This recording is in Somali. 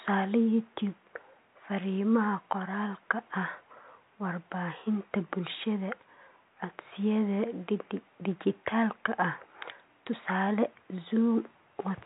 (tusaale .YouTube), fariimaha qoraalka ah / warbaahinta bulshada / codsiyada dhijitaalka ah ( tusaale, Zoom,